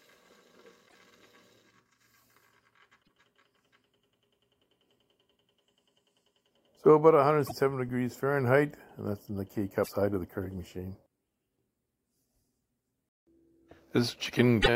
So about 167 degrees Fahrenheit, and that's in the K-cup side of the Keurig machine. This is chicken